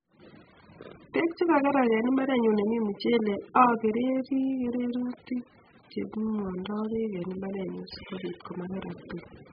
Beek che kakerak en mbarenyu nemi muchelek akereri kererutik cheimondoi beek en mbarenyu sikobiit ko makerak beek.